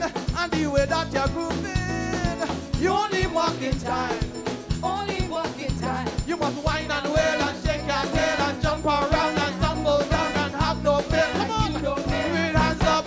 and the way that you're grooving, you only walk in time. Only walk in time. You must whine and wail and shake your tail and jump around and tumble down and have no fear. Come on, with hands up